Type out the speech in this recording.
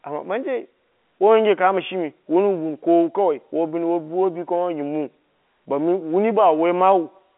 Amma ɓanje wowun yinge kamo shimi, wuni wu bin kowa kawai, woi biki mawu gin mu, wuni bawu wai mawu